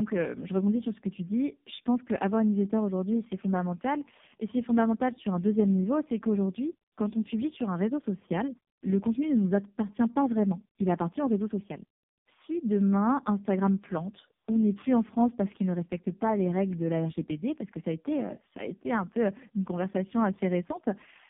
Donc, euh, je rebondis sur ce que tu dis. Je pense qu'avoir une newsletter aujourd'hui, c'est fondamental. Et c'est fondamental sur un deuxième niveau, c'est qu'aujourd'hui, quand on publie sur un réseau social, le contenu ne nous appartient pas vraiment. Il appartient au réseau social. Si demain Instagram plante, ou n'est plus en France parce qu'il ne respecte pas les règles de la RGPD, parce que ça a été, euh, ça a été un peu euh, une conversation assez récente,